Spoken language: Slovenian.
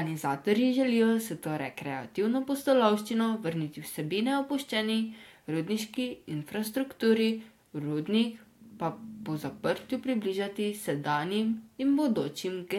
Organizatorji želijo s to rekreativno pustolovščino vrniti vsebine opuščeni rudniški infrastrukturi, rudnik pa po zaprtju približati sedanjim in bodočim